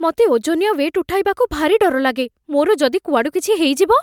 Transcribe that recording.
ମତେ ଓଜନିଆ ୱେଟ୍ ଉଠେଇବାକୁ ଭାରି ଡର ଲାଗେ । ମୋର ଯଦି କୁଆଡ଼ୁ କିଛି ହେଇଯିବ?